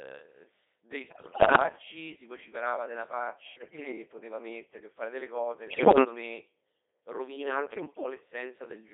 dei salvataggi si vociferava di una patch che poteva mettere o fare delle cose, secondo me rovina anche un po' l'essenza del